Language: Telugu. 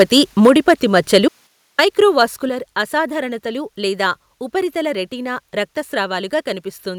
ముడిపత్తి మచ్చలు, మైక్రోవాస్కులర్ అసాధారణతలు లేదా ఉపరితల రెటీనా రక్తస్రావాలుగా కనిపిస్తుంది.